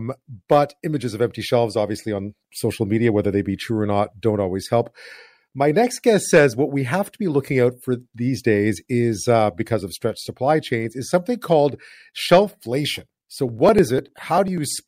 but images of empty shelves, obviously, on social media, whether they be true or not, don't always help. My next guest says what we have to be looking out for these days is uh, because of stretched supply chains is something called shelflation. So, what is it? How do you spot